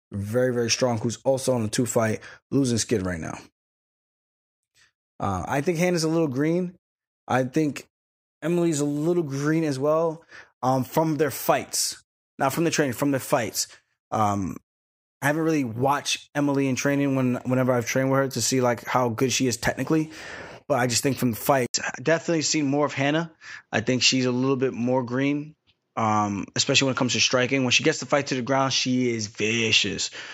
very, very strong, who's also on a two fight losing skid right now. Uh, I think Hannah's a little green. I think Emily's a little green as well um, from their fights not from the training, from the fights. Um, I haven't really watched Emily in training when whenever I've trained with her to see like how good she is technically. But I just think from the fights, I definitely seen more of Hannah. I think she's a little bit more green, um, especially when it comes to striking. When she gets the fight to the ground, she is vicious.